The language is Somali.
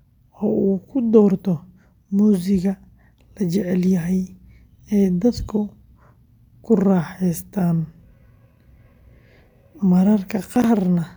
oo uu ku doorto muusigga la jecel yahay ee dadku ku raaxeystaan, mararka qaarna